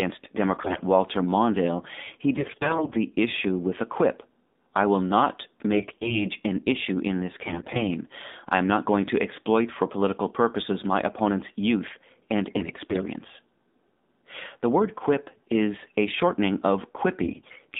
against Democrat Walter Mondale, he dispelled the issue with a quip. I will not make age an issue in this campaign. I am not going to exploit for political purposes my opponent's youth and inexperience. The word quip is a shortening of quippy, Q